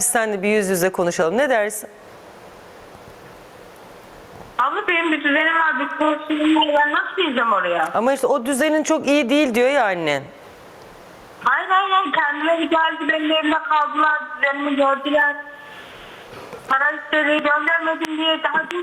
biz seninle bir yüz yüze konuşalım. Ne dersin? Abla benim bir düzenim var, bir kurşunum var. Ben nasıl gideceğim oraya? Ama işte o düzenin çok iyi değil diyor ya annen. Hayır hayır hayır. kendime geldi, benim evimde kaldılar. Düzenimi gördüler. Para istediği göndermedim diye daha dün